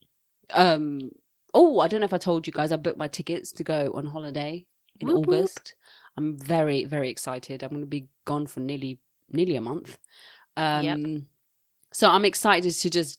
Um, Oh, I don't know if I told you guys, I booked my tickets to go on holiday in whoop August. Whoop. I'm very, very excited. I'm going to be gone for nearly nearly a month. Um, yep. So I'm excited to just